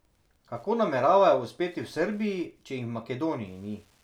Kako nameravajo uspeti v Srbiji, če jim v Makedoniji ni?